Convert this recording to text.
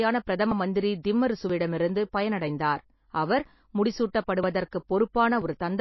பிரதம மந்திரி திம்மருசுவிடமிருந்து பயனடைந்தார், அவர் முடிசூட்டப்படுவதற்குப் பொறுப்பான ஒரு